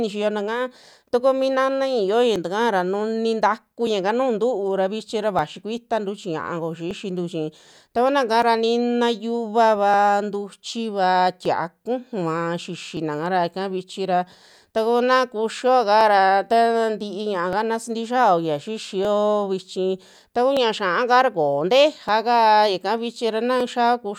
nixiyona ka takuu mi nanai xioña takara nuni takuñaka nuju ntuura vivhi ra vaxi kuitantu chi ñaa koxixintu chi takuna kara nina yuvava, ntuchiva, tia'a kujua xixina kara vichira ta ko naa kuxioa kara takuu tii ñaaka na sinti xiao ya xixio vichi ta kuu ñaa xia'a kara koo ntejea kaa yaka vichi ra na xiao kuxio